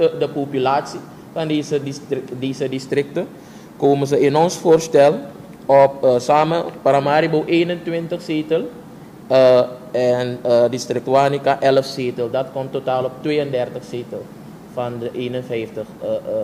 de populatie van deze, deze districten, komen ze in ons voorstel op eh, samen Paramaribo 21 zetel eh, en eh, district Wanica 11 zetel. Dat komt totaal op 32 zetel van de 51